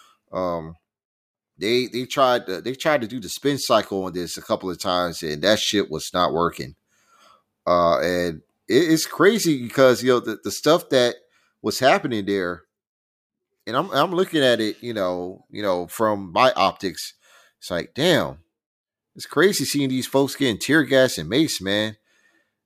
um, they they tried to, they tried to do the spin cycle on this a couple of times, and that shit was not working. Uh, and it, it's crazy because you know the, the stuff that was happening there and I'm I'm looking at it, you know, you know, from my optics, it's like, damn, it's crazy seeing these folks getting tear gas and mace, man.